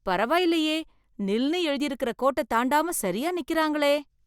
பரவாயில்லையே! நில்னு எழுதியிருக்கற கோட்டைத் தாண்டாம சரியா நிக்குறாங்களே!